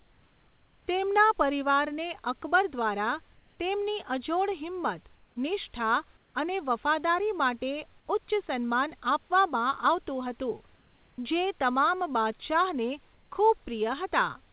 તેમના પરિવારને અકબર દ્વારા તેમની અજોડ હિંમત, નિષ્ઠા અને વફાદારી માટે ઉચ્ચ સન્માન આપવામાં આવતું હતું જે તમામ બાદશાહને ખૂબ પ્રિય હતા.